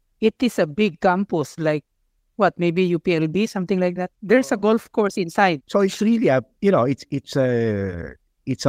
it is a big campus, like what maybe UPLB, something like that. There's a oh. golf course inside. So it's really a you know it's it's a it's